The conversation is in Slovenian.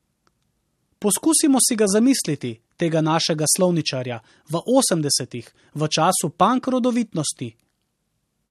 Poskusimo si ga zamisliti, tega našega slovničarja, v osemdesetih, v času pank rodovitnosti.